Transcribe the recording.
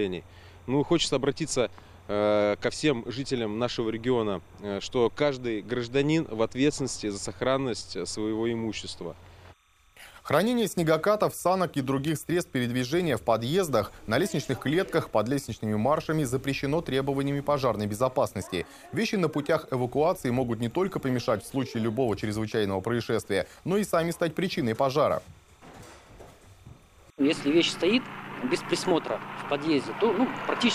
Ну, хочется обратиться а, ко всем жителям нашего региона, а, что каждый гражданин в ответственности за сохранность своего имущества – Хранение снегокатов, санок и других средств передвижения в подъездах, на лестничных клетках, под лестничными маршами запрещено требованиями пожарной безопасности. Вещи на путях эвакуации могут не только помешать в случае любого чрезвычайного происшествия, но и сами стать причиной пожара. Если вещь стоит без присмотра в подъезде, то ну, практически